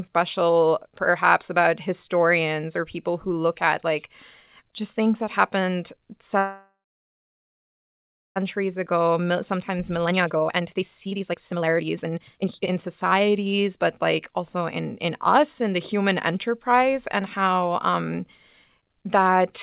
special, perhaps about historians or people who look at like just things that happened centuries ago mil- sometimes millennia ago and they see these like similarities in in in societies but like also in in us in the human enterprise and how um that